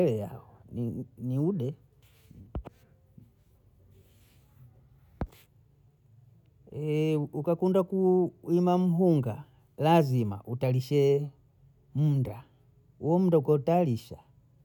hao niude. ukakunda ku huima mhunga lazima utaarishe munda huo munda ukautaarisha